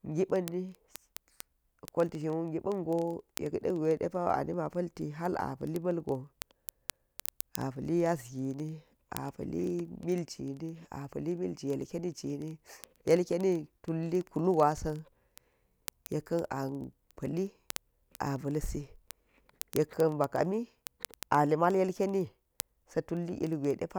gipanni, kolti shinwu gipa̱ngo yekɗe gwa̱i ɗepa̱wo ha̱l anima pa̱lti ilgwa̱i depa̱wo ha̱l anima pa̱lti ilgwa̱i depa̱wo ba̱ ma̱n paltiwu ilgusa̱i man getlir giso aman pa̱lti ilgwai man getlir giso aman palti, kulu gwai ma̱n getlir giwu ba̱ma̱n paltiso, gwai ɗepa̱wo ma̱n getlir gisogo ba̱ma̱n pa̱ltiso amman gwai ma̱n getlir gesogo baman pa̱lti na kolti shin, kolti shin zi an ten pa̱lti wul wonti, koltishin gipa̱nni, kolti shinwu gipan go yekɗe gwaiɗe pawo a na̱ma̱ pa̱lti ha̱la palli ma̱lgo a pa̱li ya̱s gini a pa̱li mijini, a pali milji ilkenijini ykeni sa̱ tulli kulu gwa̱sa̱n yekka a pa̱li a ba̱lsh yekka ba̱ kami ali ma̱l yelkeni sa̱ tullu ilgwaiɗpa̱